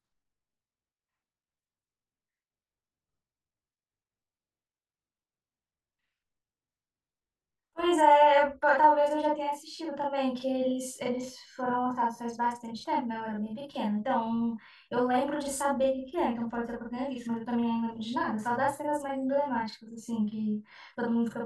Pois é, eu- p- talvez eu já tenha assistido também, que eles, eles foram lançados faz bastante tempo, né? Eu era bem pequena. Então, eu lembro de saber o que que é, então pode ser que eu tenha visto, mas eu também não lembro de nada, só das cenas mais emblemáticas, assim, que todo mundo fica